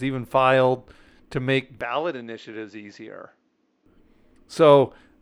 even filed to make ballot initiatives easier. So